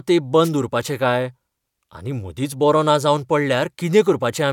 तेंप बंद उरपाचें काय? आनी मदींच बरों ना जावन पडल्यार कितें करपाचें